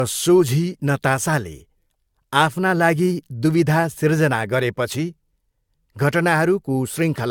सोझी नतासाले आफ्ना लागि दुविधा सिर्जना गरेपछि घटनाहरूको शृङ्खला